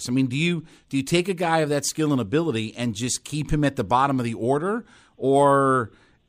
I mean, do you do you take a guy of that skill and ability and just keep him at the bottom of the order, or